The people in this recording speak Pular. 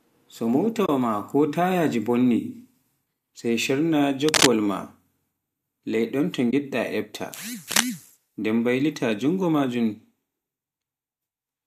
so mootawa maa ko taayaji mbonni, sai shornaa jakwal e len ɗonto ngiɗɗi efta, ndem mbaylita joongo maajum